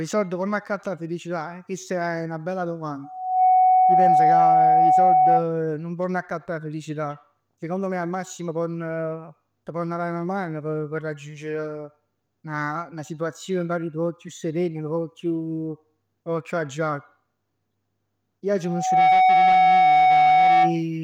'e sord ponn acattà 'a felicità? Chest è 'na bella domanda, ij pens ca 'e sord nun ponn accattà 'a felicità. Sicondo me al massimo ponn, t' ponn dà 'na mano p' p' raggiungere 'na situazione dint 'a vita nu poc chiù serena, nu poc chiù agiata. Ij aggio canusciut nu sacc e cumpagn mij ca magari